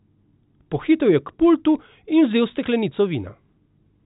Pohitel je k pultu in vzel steklenico vina.